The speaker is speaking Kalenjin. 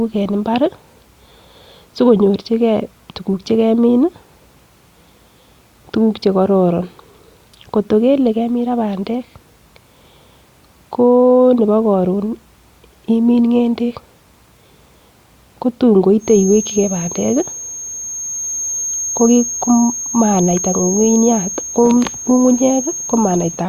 en mbar sikonyorjige tuguk che kemin tuguk che kororon. Kot ko kele kemin ra bandek ko nebo koron imin ng'endek kotun koite iwekige bandek ko manaita ng'ung'unyat, ng'ung'unyek komanaita,